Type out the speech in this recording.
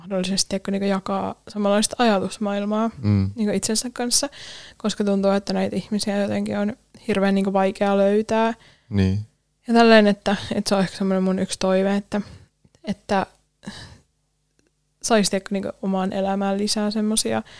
mahdollisesti tiedätkö, niin jakaa samanlaista ajatusmaailmaa mm. niin itsensä kanssa, koska tuntuu, että näitä ihmisiä jotenkin on hirveän niin vaikea löytää. Niin. Ja tälleen, että, että se on ehkä semmoinen mun yksi toive, että, että saisi tiedätkö, niin omaan elämään lisää semmoisia